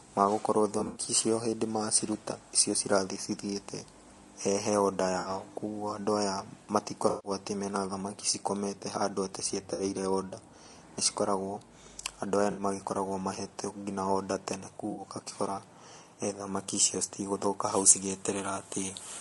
wa gũkorwo thamaki icio o hĩndĩ maciruta, icio cirathiĩ cithiĩte he order yao, koguo andũ aya matikoragwo atĩe mena thamaki ciao cikomete handũ cietereire order, cikoragwo andũ aya mahetwo nginya order tene, kana kũu ũgakora thamaki icio citigũthoka hau cigĩeterera atĩ